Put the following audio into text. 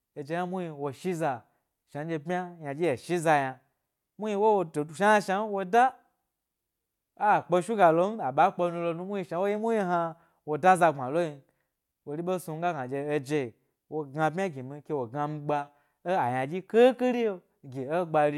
eje hna muhni wo shi za shnandye bmya ynadyi wo shi za yna muhni wo do shnashna m wo da a kpe susa lo m aɓa kpe nu lo nu m muhni shna wo hni muhni hna wo da za gbma lo n wori ɓe snu mi ga gna dye eje wo gna bmya gi mi ke wo gna mi gba e aynadyi khikhirio gi ė gbari